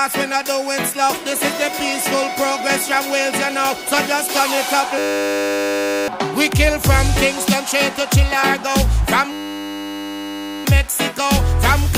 fast, we not do it slow. This is the peaceful progress from Wales, you know. So just turn it up We kill from Kingston straight to Chilargo. From Mexico From